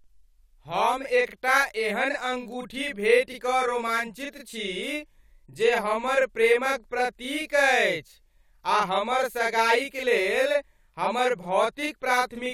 हम एकटा एहन अंगूठी भेटि कऽ रोमांचित छी जे हमर प्रेमक प्रतीक अछि आ हमर सगाईक लेल हमर भौतिक